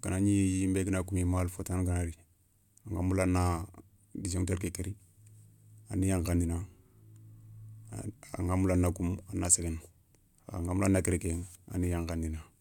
ganagni yinbé gana koumi ma wala fo tana ganari anga moula a na dijoncteur ké kérri a ni yankhandina anga moula a na koumou a na séguéndi. Anga moula a na kéri ké a na yankhandina.